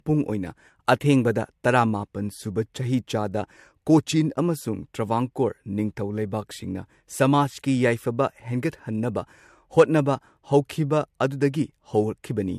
ꯃꯄꯨꯡꯑꯣꯏꯅ ꯑꯊꯦꯡꯕꯗ ꯇꯔꯥꯃꯥꯄꯟ ꯁꯨꯕ ꯆꯍꯤꯆꯥꯗ ꯀꯣꯆꯤꯟ ꯑꯃꯁꯨꯡ ꯇ꯭ꯔꯥꯚꯥꯟꯀꯣꯔ ꯅꯤꯡꯊꯧ ꯂꯩꯕꯥꯛꯁꯤꯡꯅ ꯁꯃꯥꯖꯀꯤ ꯌꯥꯏꯐꯕ ꯍꯣꯟꯒꯠꯍꯟꯅꯕ ꯍꯣꯠꯅꯕ ꯍꯧꯈꯤꯕ ꯑꯗꯨꯗꯒꯤ ꯍꯧꯔꯛꯈꯤꯕꯅꯤ꯫